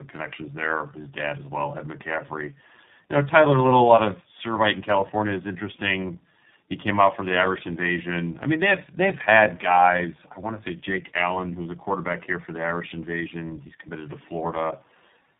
of connections there. His dad as well, Ed McCaffrey. You know, Tyler Little a lot of Servite in California is interesting. He came out for the Irish invasion. I mean, they've they've had guys. I want to say Jake Allen, who's a quarterback here for the Irish invasion. He's committed to Florida.